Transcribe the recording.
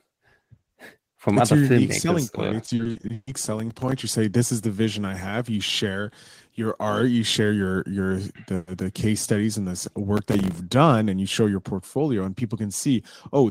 from it's other your unique selling point. it's your unique selling point. You say this is the vision I have. You share your art, you share your your the the case studies and this work that you've done, and you show your portfolio, and people can see, oh,